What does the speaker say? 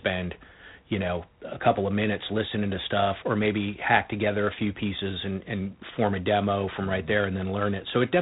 spend, you know, a couple of minutes listening to stuff, or maybe hack together a few pieces and and form a demo from right there, and then learn it. So it